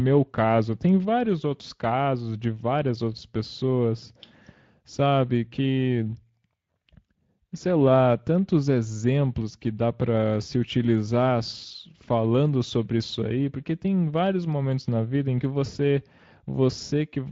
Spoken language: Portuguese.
meu caso, tem vários outros casos de várias outras pessoas, sabe? Que. Sei lá, tantos exemplos que dá para se utilizar falando sobre isso aí, porque tem vários momentos na vida em que você você que